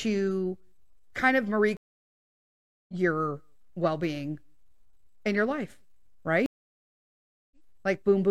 to kind of Marie your well-being in your life, right? Like boom,